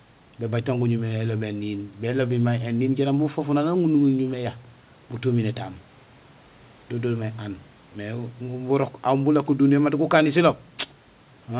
bébaaj tan guñumé élobi éniin. Bélobi may éniin, bélobi may éniin kun bo fufunak faan uñumé éya butumi nétaam do doomé aan. Mais urok aw umbi ulako duniya mat gukani siloob,